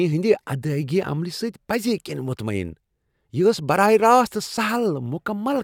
ہنٛدِ ادائیگی عملہٕ سۭتۍ پزۍ کِنۍ مطمین۔ یہِ ٲس براہ راست سہل مُكمل